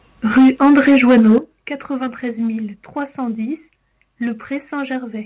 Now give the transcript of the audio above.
Rue André Joineau, quatre-vingt-treize mille trois cent dix Le Pré-Saint-Gervais